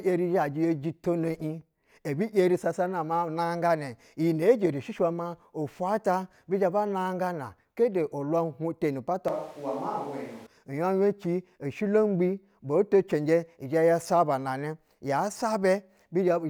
yeri zhajɛ yo jitono iŋ. E yeri sasana ma nanganɛ iyi nɛ ye jerishi shɛ ma fwu ata bi zhɛ ba nanga kede ulwa teni apata uwɛ ma a hiɛŋ uguaŋ yuaŋ ci oshilo gbi oto cɛnjɛ izhɛ ya sabananɛ ya sodɛ bi zhɛ